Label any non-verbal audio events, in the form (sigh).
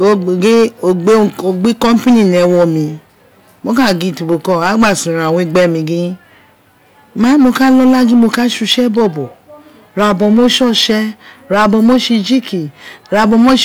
wun gin o gbe urun (hesitation) o gba company ni ewo mi mo ka gin tu boko a gea so ran we gbe mi gin main mo ka lola gin mo sa tse utse bobo ira bobo main tse lase ira bobo mo tse iyiki ira bobo mo tse